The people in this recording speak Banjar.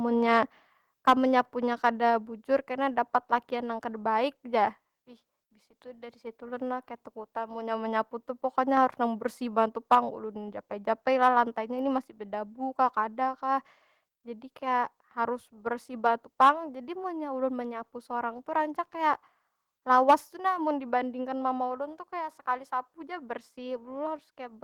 munnya kam menyapunya kada bujur kena dapat lakian nang kada baik jar. Wih, abis itu dari situ ulun lo kaya takutan. Munnya menyapu tu pokonya harus nang bersih banar tu pang. Ulun japai- japai lah lantainya, ini masih bedabu kah kada kah? Jadi kaya, harus bersih banar tu pang. Jadi munnya ulun menyapu sorang tu rancak kaya, lawas tu nah. Mun dibandingkan mama ulun tu kaya, sekali sapu ja bersih. Ulun kaya harus